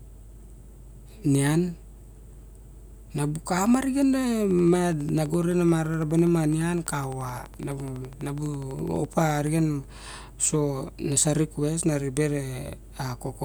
nian nabu kama rixen na ma nago ren na marabarene ma nian kava nabu nabu opa arigen so nasa request na ribe re koko